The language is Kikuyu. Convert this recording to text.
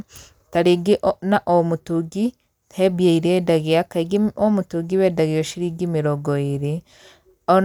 ta rĩngĩ na o mũtũngi he mbia irĩa endagia. Kaingĩ o mũtũngi wendagio ciringĩ mĩrongo ĩrĩ. Ona